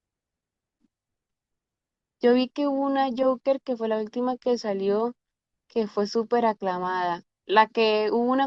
yo vi que hubo una Joker que fue la última que salió, que fue súper aclamada. La que hubo una